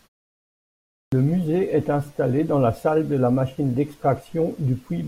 Le musée est installé dans la salle de la machine d'extraction du puits